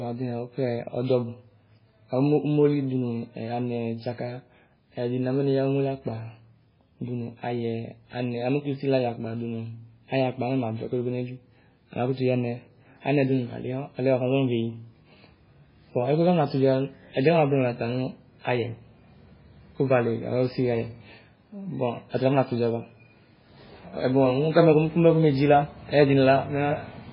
na du yiɛ, ɛkʋyɛɛ ɔdu ɔbʋ. Amu umoli dunu anɛ tsaka, gamedɩnɩla mɛ neyɔ umoli akpa dunu ayɛ, anɛ alo mɛ nesili ayɛ akpa dunu ayɛakpa anama duɛkʋɛdɩ kpekpe nayili alo ama kutu yɔ mɛ anɛ dunu gali ɔtala lazy nu veyi. Ɛdiɛafɔnabɔɛnɔ ta lanu ayɛ. uvali nayo siliaye bɔ ɔtafɔnatudʒa ba. Ɛdila nu muanuɛku kunukunu kumedʒila, ɛyɛdinila mɛ